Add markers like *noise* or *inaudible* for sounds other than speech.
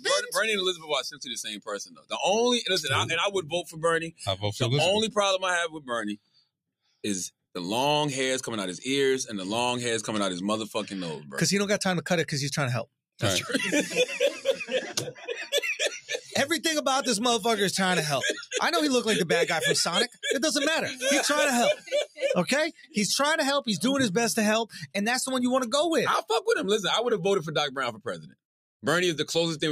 Bernie, and Elizabeth are essentially the same person, though. The only listen, I, and I would vote for Bernie. I vote for the Elizabeth. only problem I have with Bernie is the long hairs coming out his ears and the long hairs coming out his motherfucking nose, bro. Because he don't got time to cut it because he's trying to help. That's right. true. *laughs* Everything about this motherfucker is trying to help. I know he looked like the bad guy from Sonic. It doesn't matter. He's trying to help. Okay? He's trying to help. He's doing his best to help. And that's the one you want to go with. I'll fuck with him. Listen, I would have voted for Doc Brown for president. Bernie is the closest thing